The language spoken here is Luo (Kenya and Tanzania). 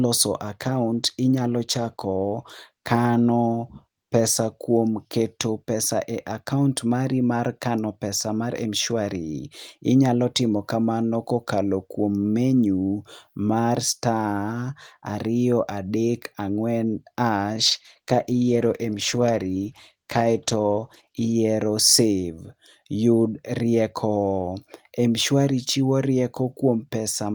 loso account inyalo chako kano pesa kuom keto pesa e account mari mar keto pesa mar mshwari. inyalo timo kamano kuom tiyo gi menu mar *234# ka iyiero mshwari kaeto iyiero save. yudo rieko. mshwari chiwo rieko kuom pesa